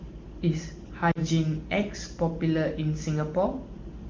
is Hygin X popular in Singapore